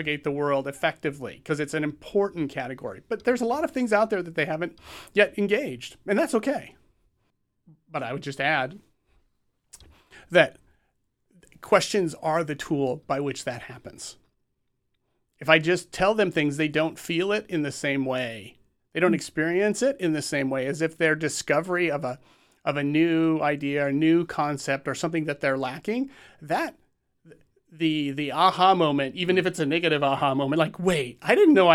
the world effectively because it's an important category. But there's a lot of things out there that they haven't yet engaged, and that's okay. But I would just add that questions are the tool by which that happens. If I just tell them things, they don't feel it in the same way. They don't hmm. experience it in the same way as if their discovery of a of a new idea, a new concept, or something that they're lacking, that the the aha moment, even if it's a negative aha moment, like wait, I didn't know I